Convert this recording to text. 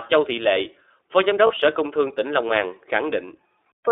Châu Thị Lệ, Phó Giám đốc Sở Công Thương tỉnh Long An khẳng định. Long